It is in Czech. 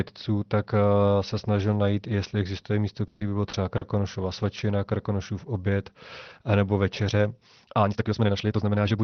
vědců tak se snažil najít, jestli existuje místo, které by bylo třeba Krakonošova svačina, Krakonošův oběd, anebo večeře. A nic takového jsme nenašli, to znamená, že buď